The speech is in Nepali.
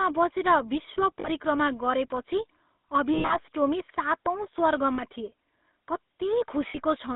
बसेर विश्व परिक्रमा गरेपछि अभिलाष टोमी सातौँ स्वर्गमा थिए। कति खुसीको क्षण